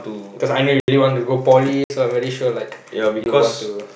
cause I know you really want to go poly so I very sure like you'd want to